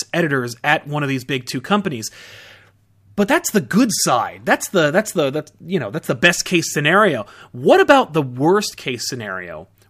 editors at one of these big two companies? But that's the good side. That's the that's the that's you know, that's the best case scenario. What about the worst case scenario?